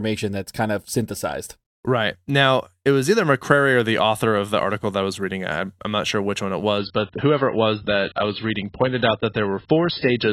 information that's kind of synthesized. Right. Now, it was either McCrary or the author of the article that I was reading. I'm, I'm not sure which one it was, but whoever it was that I was reading pointed out that there were four stages